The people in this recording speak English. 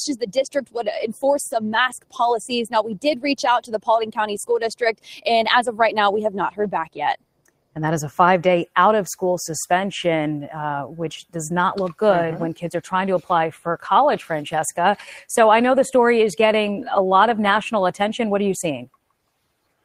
wishes the district would enforce some mask policies. Now, we did reach out to the Paulding County School District, and as of right now, we have not heard back yet. And that is a five day out of school suspension, uh, which does not look good mm -hmm. when kids are trying to apply for college, Francesca. So I know the story is getting a lot of national attention. What are you seeing?